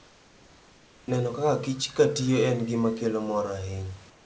Neno kaka kich katiyo en gima kelo mor ahinya.